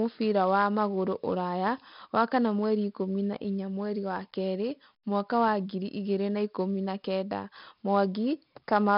mũbira wa magũrũ ũlaya Wakana mweri ikũmi na inya mweri wa kerĩ mwaka wa ngiri igĩrĩ na ikũmi na kenda: Mwangi, Kamau,